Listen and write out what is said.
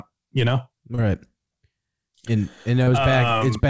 you know? All right. And and it was back um, it's